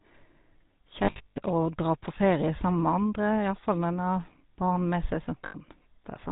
kjekt å dra på ferie sammen med andre, iallfall når en har barn med seg som kan være